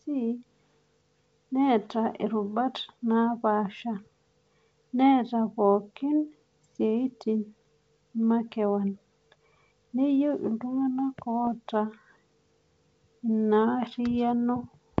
neeta irubat naapasha, neeta pookin isiaitin makeon, neyeu iltung'anak oota ina arriyano.